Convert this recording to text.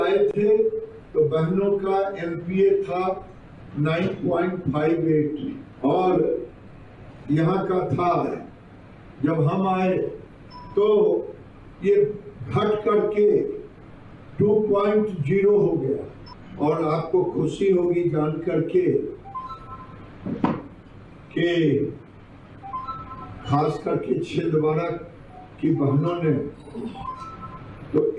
आए थे तो बहनों का एमपीए था 9.58 और यहाँ का था जब हम आए तो ये घट करके 2.0 हो गया और आपको खुशी होगी जान करके कि खास करके छिंदवाड़ा की बहनों ने तो